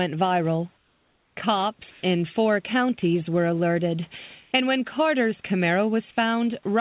went viral, Cops in four counties were alerted. And when Carter's Camaro was found,